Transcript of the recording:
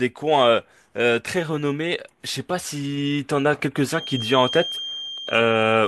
des coins euh, euh, très renommés. Je sais pas si t'en as quelques-uns qui te viennent en tête euh,